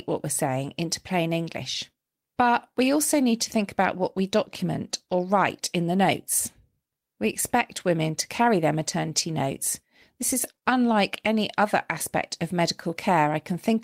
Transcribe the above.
what we're saying into plain English. But we also need to think about what we document or write in the notes. We expect women to carry their maternity notes this is unlike any other aspect of medical care I can think